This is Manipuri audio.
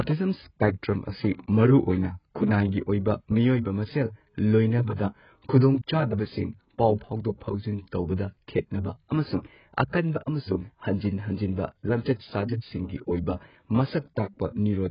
ꯑꯣꯇꯤꯖꯝ ꯁ꯭ꯄꯦꯛꯇ꯭ꯔꯝ ꯑꯁꯤ ꯃꯔꯨꯑꯣꯏꯅ ꯈꯨꯅꯥꯢꯒꯤ ꯑꯣꯢꯕ ꯃꯤꯑꯣꯢꯕ ꯃꯁꯦꯜ ꯂꯣꯢꯅꯕꯗ ꯈꯨꯗꯣꯡꯆꯥꯗꯕꯁꯤꯡ, ꯄꯥꯎ ꯐꯥꯎꯗꯣꯛ ꯐꯥꯎꯖꯤꯟ ꯇꯧꯕꯗ ꯈꯦꯠꯅꯕ, ꯑꯃꯁꯨꯡ ꯑꯀꯟꯕ ꯑꯃꯁꯨꯡ ꯍꯟꯖꯤꯟ ꯍꯟꯖꯤꯟꯕ ꯂꯝꯆꯠ ꯁꯥꯖꯠꯁꯤꯡꯒꯤ ꯑꯣꯢꯕ ꯃꯁꯛ ꯇꯥꯛꯄ